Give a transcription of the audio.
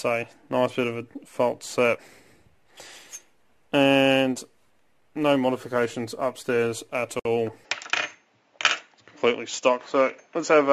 say. Nice bit of a false set. And no modifications upstairs at all. It's completely stock. So let's have